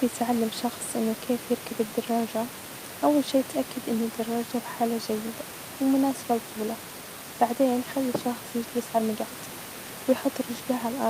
تعلم شخص أنه كيف يركب الدراجة أول شئ تأكد أن الدراجة بحالة جيدة ومناسبة لطولة، بعدين خلي الشخص يجلس علي المجعد، ويحط رجله علي الارض